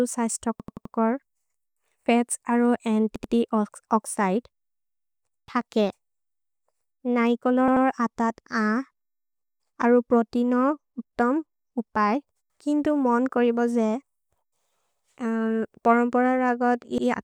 सस्तकर्। फत्स् अरु antioxidant थके। नैकोलर् अतत् आ। अरु प्रोतिनो उतम् उपय्। किन्तु मोन् करिब जे, परम्पर रगत् इ